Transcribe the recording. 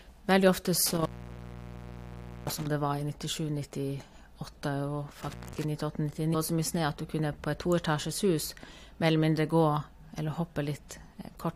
Veldig ofte så det var i nittisju nittiåtte og i nittiåtte nittini, var det så mye snø at du kunne, på et toetasjes hus, mer eller mindre gå eller hoppe litt kort